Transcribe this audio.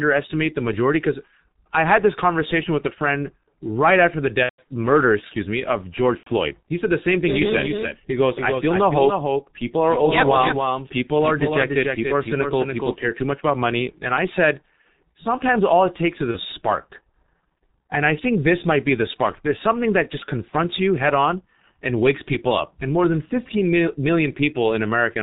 underestimate the majority because I had this conversation with a friend right after the death, murder, excuse me, of George Floyd. He said the same thing mm-hmm. you said. He goes, I feel no hope. People are overwhelmed. Yep. People are dejected. People are cynical. People care too much about money. And I said, sometimes all it takes is spark. And I think this might be the spark. There's something that just confronts you head on and wakes people up. And more than 15 million people in America